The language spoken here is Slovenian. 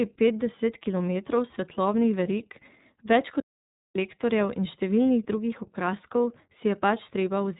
petdeset kilometrov svetlobnih verig, več kot reflektorjev in številnih drugih okraskov si je pač treba